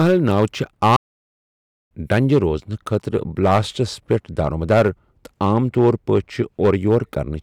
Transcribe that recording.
مونوہل ناوٕ چھِ عام ڈَنٛجہِ روزنہٕ خٲطرٕ بلاسٹس پٮ۪ٹھ دارمدار تہٕ عام طور پٲٹھۍ چھِ اورٕ یور کرنٕچ